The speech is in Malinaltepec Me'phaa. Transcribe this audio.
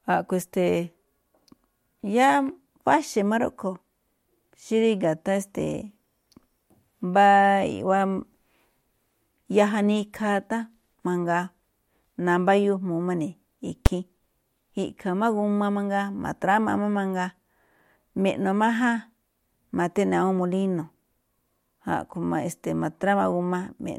A̱ꞌkhue̱n esteeꞌ yáá wáxe̱ má rúꞌkhue̱n xí ríga̱ tháan esteeꞌ mbá iꞌwá, yaja nikhaa tháan mangaa nambáyúu jmuu má ne̱ ikhín. I̱ꞌkha̱ máꞌ g a mangaa ma̱trama má mangaa. Me̱ꞌno̱ majan ma̱ti ne̱ awúun molíno̱, a̱ꞌkhue̱n ma̱trama g a